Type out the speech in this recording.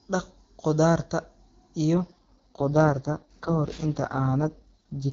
Dhaq khudaarta iyo khudaarta ka hor inta aanad